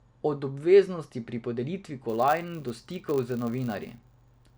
Od obveznosti pri podelitvi kolajn do stikov z novinarji.